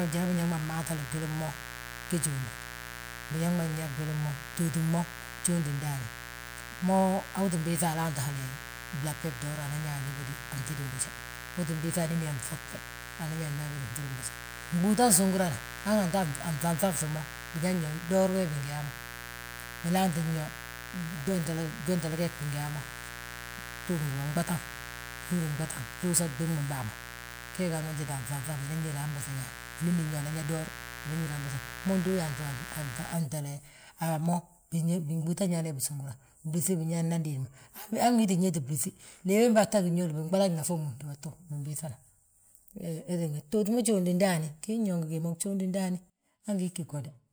njali ma biñaŋ mmatale gilim mo, ge jóondu. Biñaŋ ma nyaa gwili mo, btooti mo, gjóondi ndaani, mo utin biiŧa alaanti hali bŧebdoor, unan yaa nyóbodi a fntédin boja. Utin biiŧa anín yaa nŧobte, anan yaa anlabiri fntédin boja. Gbúuta nsúngurana, hanganti a nŧanŧan fi mo, biñaŋn yo bdoor beebi bingi yaa mo, bilantin yo gwéntele geegi bingi yaa mo, ftuugi ma du nɓatan, we gi nɓatan, luusa udiigmim bàa ma. Gee gi angaade a nfanfan, han buŧi ñaan, binínn yo nan yaa door binan ñire han buŧi uñaa. Mo ndu yaa a mo, gbúuta nyaan bisungura, blúŧi binyaa nnadiin ma, han wii tti wéeti blúŧi. Léeyi ŋata gin yooli, biɓalagna a fommu fdúba tu, binbiiŧana, btooti be jóondi ndaani, giin yo ngi gii mo, gjóodi ndaani, han gii ggí woda.